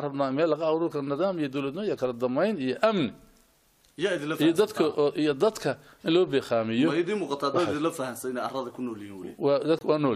rabnaa meel laga abuuri karo nidaam iyo dowladnimo kala damayn iyo amni iyo dadka iyo dadka in loo beeqaamiyo dadku waa nool